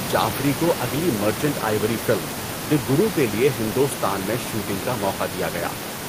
جعفری کو اگلی Merchant Ivory film, the Guru کے لیے ہندوستان میں شوٹنگ کا موقع دیا گیا۔